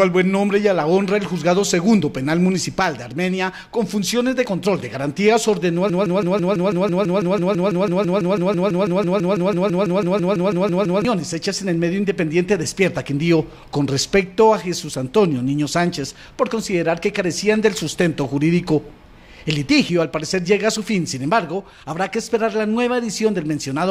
al buen nombre y a la honra, el juzgado segundo penal municipal de Armenia, con funciones de control de garantías, ordenó al opiniones hechas en el medio independiente Despierta Quindío con respecto a Jesús Antonio Niño Sánchez por considerar que carecían del sustento jurídico. El litigio al parecer llega a su fin, sin embargo, habrá que esperar la nueva edición del mencionado